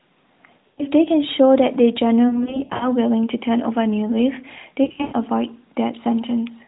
they can show that they genuinely are willing to turn over a new leaf they can avoid that sentence